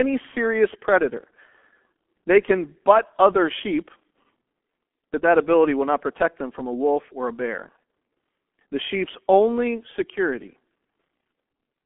any serious predator. They can butt other sheep, but that ability will not protect them from a wolf or a bear. The sheep's only security